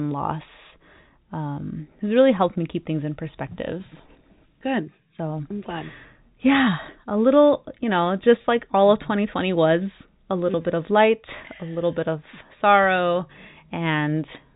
and loss. Um, has really helped me keep things in perspective. Good. So I'm glad. Yeah, a little, you know, just like all of 2020 was a little bit of light, a little bit of sorrow, and,